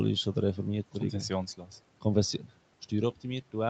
oder reformiert? Konfessionslos. Konfession. Steueroptimiert, du